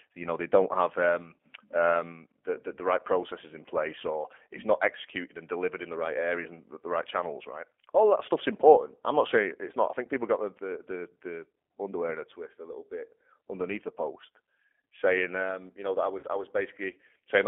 you know they don't have um, um, the, the, the right processes in place, or it's not executed and delivered in the right areas and the right channels. Right, all that stuff's important. I'm not saying it's not. I think people got the the, the, the underwear in a twist a little bit underneath the post saying, um, you know, that I was I was basically saying that